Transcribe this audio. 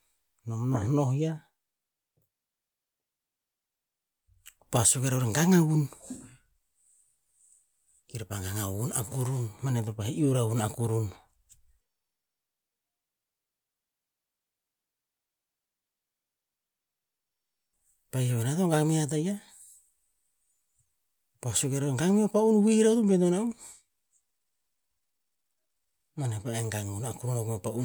Nom nohnohiah, ko pa sue ke ra oer "gang a hun", kir pa gang o hun akurun, maneh to pa'eh iuh a hun akurum. Pa hiv a neo, nom to gang mea taia, pa sue, "gang meo pa'un win a'u bet non a'uh", maneh pa'eh gang a hun akurun meo pa'un